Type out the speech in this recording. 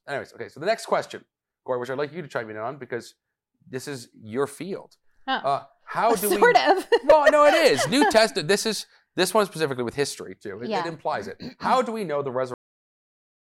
Anyways, okay, so the next question, Corey, which I'd like you to chime in on because this is your field. Oh. Uh, how do sort we? Sort of. well, no, it is New Testament. This is this one specifically with history too. It, yeah. it implies it. How do we know the resurrection